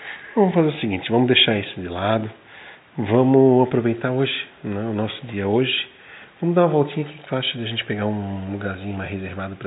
Vamos fazer o seguinte, vamos deixar isso de lado. Vamos aproveitar hoje, né, o nosso dia hoje. Vamos dar uma voltinha. O que tu acha da gente pegar um lugarzinho mais reservado pra